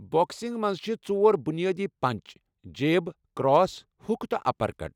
بو٘کسِنٛگہِ منٛز چھِ ژۄر بٗنِیٲدی پنچ جیب، کرٛاس، ہُک تہٕ اَپر کٹ